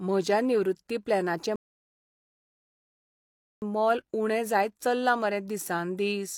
म्हज्या निवृत्ती प्लॅनाचें मोल उणें जायत चल्लां मरे दिसान दीस.